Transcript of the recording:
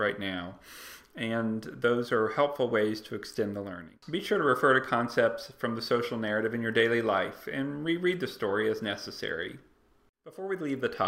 right now? and those are helpful ways to extend the learning. Be sure to refer to concepts from the social narrative in your daily life and reread the story as necessary. Before we leave the